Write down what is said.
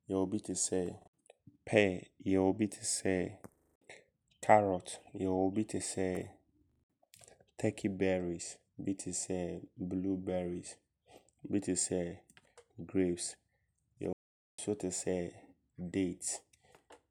Yɛwɔ bi tesɛ pear. Yɛwɔ bi tesɛ carrot Yɛwɔ bi tesɛ Turkeyberrys. Yɛwɔ bi tesɛ blueberrys. Yɛwɔ bi tesɛ grapes. Yɛwɔ nso tesɛ date.